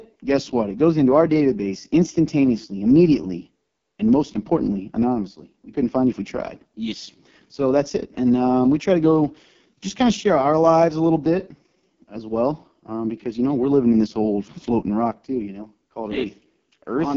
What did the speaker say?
guess what? It goes into our database instantaneously, immediately, and most importantly, anonymously. We couldn't find you if we tried. Yes. So that's it. And um, we try to go just kind of share our lives a little bit as well um, because, you know, we're living in this old floating rock too, you know, called hey, Earth.